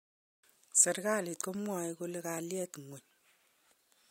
Serkalit komwae kole kaliet kwong